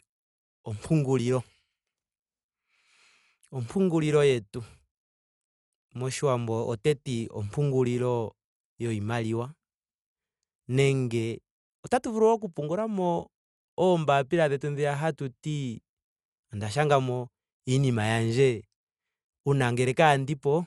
ompungulilo. Ompungulilo yetu. moshiwambo oteti ompungulilo yoshimaliwa. Nenge otatu vulu wo oku pungula mo oombaapila dhetu dhiya hatuti onda shanga mo iinima yandje. uuna ngele kandiipo.